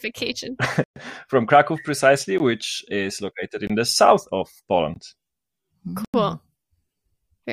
clarification. from Krakow, precisely, which is located in the south of Poland. Cool. Mm.